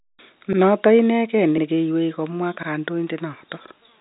Noto inegei ne keywei, komwa kandondenoto